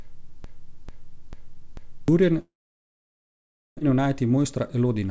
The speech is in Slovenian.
razburjen namenil najti mojstra Elodina.